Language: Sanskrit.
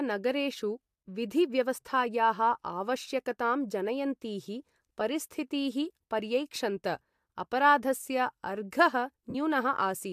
नगरेषु विधि व्यवस्थायाः आवश्यकतां जनयन्तीः परिस्थितीः पर्यैक्षन्त, अपराधस्य अर्घः न्यूनः आसीत्।